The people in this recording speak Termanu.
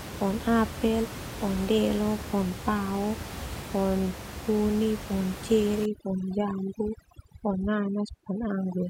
Pohon apel, pohon delo, pohon pao, pohon huni, pohon ceri, pohon jambu, pohon nanas, pohon anggur.